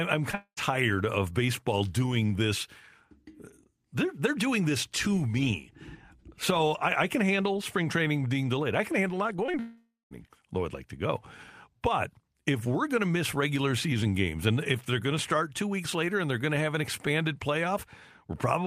I, am kind tired of baseball doing this. They're, they're doing this to me. So I, I can handle spring training being delayed. I can handle not going training, though I'd like to go. But if we're going to miss regular season games and if they're going to start two weeks later and they're going to have an expanded playoff, we're probably